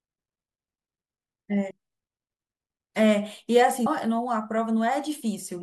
é, É, e é assim, não, é, não, a prova não é difícil,